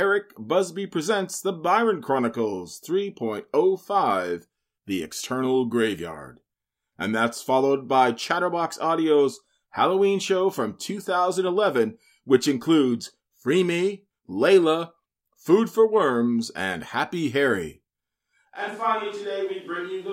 Eric Busby Presents The Byron Chronicles 3.05 The External Graveyard. And that's followed by Chatterbox Audio's Halloween show from 2011, which includes Free Me, Layla, Food for Worms, and Happy Harry. And finally, today we bring you the